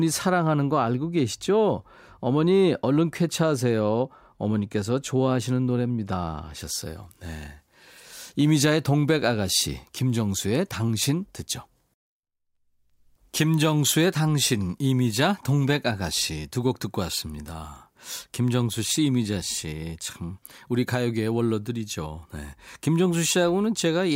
사랑하는 거 알고 계시죠? 어머니 얼른 쾌차하세요. 어머니께서 좋아하시는 노래입니다. 하셨어요. 네. 이미자의 동백 아가씨, 김정수의 당신 듣죠. 김정수의 당신, 이미자, 동백 아가씨 두 곡 듣고 왔습니다. 김정수 씨, 이미자 씨, 참, 우리 가요계의 원로들이죠. 네. 김정수 씨하고는 제가